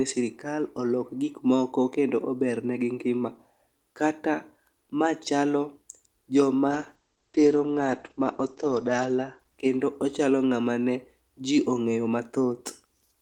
sirikal olok gik moko kendo ober ne gi ngima. Kata ma chalo joma tero ng'at ma otho dala kendo ochalo ng'ama ne jii ong'eyo mathoth.